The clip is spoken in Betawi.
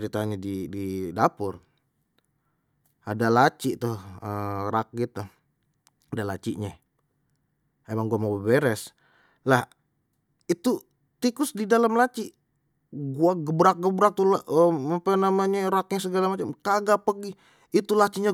ceritanya di di dapur ada laci tuh rak gitu, ada lacinye emang gue mau beberes lah itu tikus di dalam laci gua gebrak-gebrak tu ape namenye raknye segala macem kagak pegih, itu lacinya